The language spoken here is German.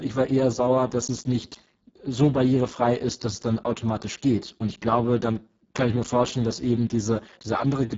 ich war eher sauer, dass es nicht so barrierefrei ist, dass es dann automatisch geht. Und ich glaube, dann kann ich mir vorstellen, dass eben diese, dieser andere